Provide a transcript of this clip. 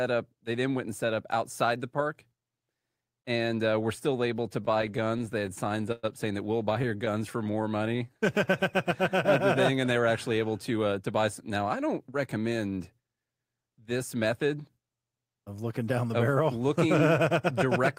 up, they then went and set up outside the park and uh, were still able to buy guns. They had signs up saying that we'll buy your guns for more money, the thing, and they were actually able to uh, to buy. Some. Now, I don't recommend this method of looking down the of barrel, looking directly